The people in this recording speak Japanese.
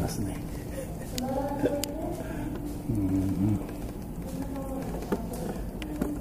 ますね